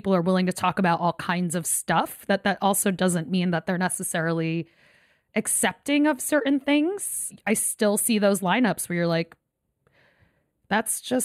people are willing to talk about all kinds of stuff that that also doesn't mean that they're necessarily accepting of certain things i still see those lineups where you're like that's